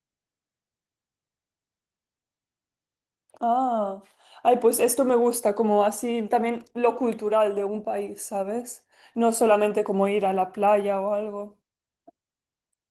Ah, ay, pues esto me gusta, como así también lo cultural de un país, ¿sabes? No solamente como ir a la playa o algo.